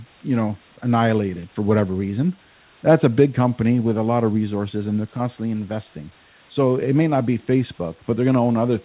you know, annihilated for whatever reason, that's a big company with a lot of resources, and they're constantly investing. So it may not be Facebook, but they're going to own other